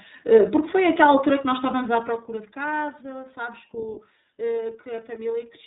eh, porque foi aquela altura que nós estávamos à procura de casa, sabes, com, eh, que a família cresceu,